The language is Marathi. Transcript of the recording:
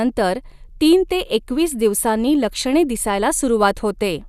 तीन ते एकवीस दिवसांनी लक्षणे दिसायला सुरुवात होते.